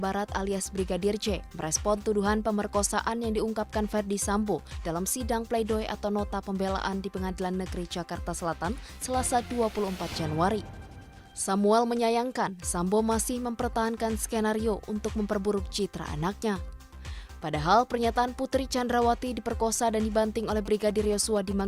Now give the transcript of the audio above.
Barat alias Brigadir C, merespon tuduhan pemerkosaan yang diungkapkan Ferdi Sambo dalam sidang pledoi atau nota pembelaan di Pengadilan Negeri Jakarta Selatan Selasa 24 Januari. Samuel menyayangkan Sambo masih mempertahankan skenario untuk memperburuk citra anaknya. Padahal pernyataan Putri Chandrawati diperkosa dan dibanting oleh Brigadir Yosua di